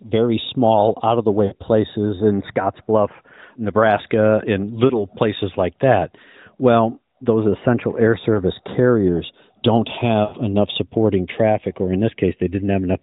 very small, out of the way places in Scottsbluff, Nebraska, in little places like that. Well, those essential air service carriers don't have enough supporting traffic, or in this case, they didn't have enough